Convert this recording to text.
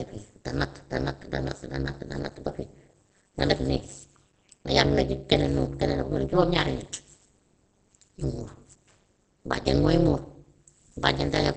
fii te natt te natt te natt te natt te natt ba bég, nga def nii na yaayam la jël, keneen noonu, keneen ba pare juróom-ñaari nit ñu muur. Bàjjen mooy muur, bàjjen dalee